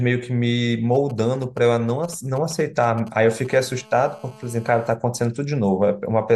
meio que me moldando para eu não, ace- não aceitar. Aí eu fiquei assustado porque falei assim, cara, tá acontecendo tudo de novo. É, Uma